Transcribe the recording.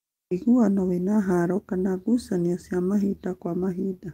Wĩguano wĩna haro kana ngucanio cia mahinda kwa mahinda